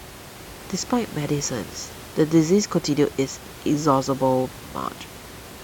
despite medicines the disease continued its inexorable march